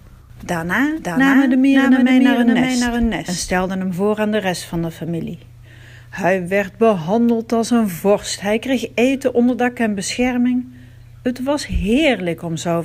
Daarna namen de mieren hem mee naar hun nest en stelden hem voor aan de rest van de familie. Hij werd behandeld als een vorst. Hij kreeg eten, onderdak en bescherming. Het was heerlijk om zo